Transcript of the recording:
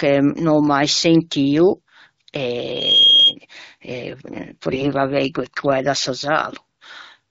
che n'ò mai sentio eh eh porrieiva aveighe coæ de assazzâlo